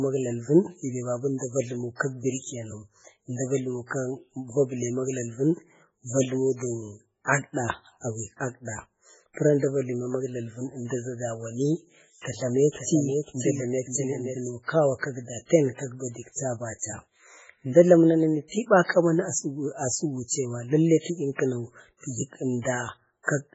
maglalvən, e bebi əmda vajləmə kak bəri kenan. ʒmda vajləmi dən agda, awək agda, pəra əmda vajləmi, maglalvən, ʒmda ʒa jawoni, da jlamikchi əmduno kawa kak daten, kak badek chabacha ʒmda jlaməna tiba kama na a sagəma lalle tə'yən kak əmda kak